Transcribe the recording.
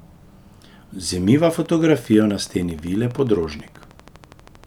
Vzemiva fotografijo na steni Vile Podrožnik.